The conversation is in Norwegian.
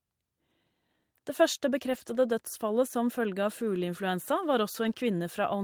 Det første bekreftede dødsfallet som følge av fugleinfluensa var også en kvinne fra